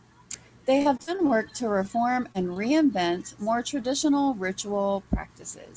They have done work to reform and re-invent more traditional ritual practices.